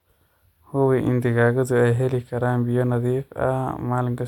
Hubi in digaagadu ay heli karaan biyo nadiif ah maalin